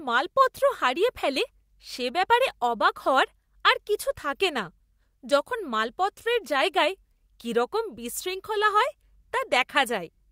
মালপত্র হারিয়ে ফেলে সে ব্যাপারে অবাক হওয়ার আর কিছু থাকে না যখন মালপত্রের জায়গায় কীরকম বিশৃঙ্খলা হয় তা দেখা যায়।